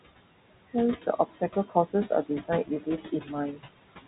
hence the obstacle courses are designed with this in mind